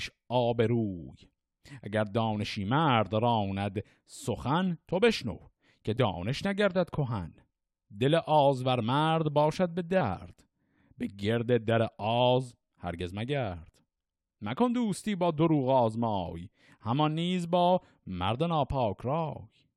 آبروی اگر دانشی مرد راند سخن تو بشنو که دانش نگردد کهن دل آز ور مرد باشد به درد به گرد در آز هرگز مگرد مکن دوستی با دروغ آزمای همان نیز با مرد ناپاک رای